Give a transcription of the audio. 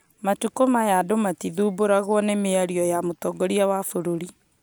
Matukũ maya andũ matithumbũragwo nĩ mĩario ya mũtongoria wa bũrũri